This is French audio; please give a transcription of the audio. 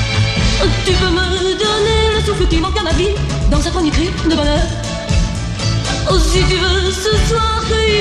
Tu peux me donner le souffle qui manque à ma vie dans un premier cri de bonheur. Oh, si tu veux ce soir cueillir